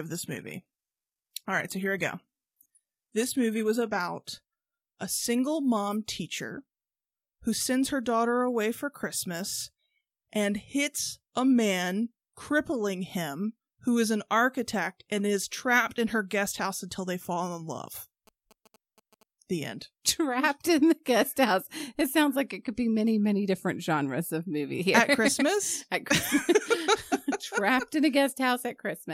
of this movie. All right, so here I go. This movie was about a single mom teacher who sends her daughter away for Christmas and hits a man, crippling him, who is an architect and is trapped in her guest house until they fall in love. The end. Trapped in the guest house. It sounds like it could be many, many different genres of movie here. At Christmas? at Christmas. Trapped in a guest house at Christmas.